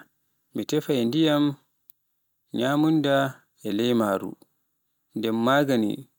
mi tefai ndiyam, nyamunda e leymaru, nden magaani